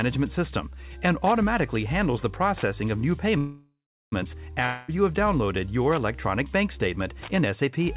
management system and automatically handles the processing of new payments after you have downloaded your electronic bank statement in SAP